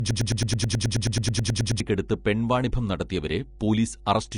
വാടകയ്ക്കെടുത്ത് പെൺവാണിഭം നടത്തിയവരെ police arrest